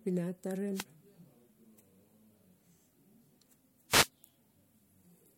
pinat taren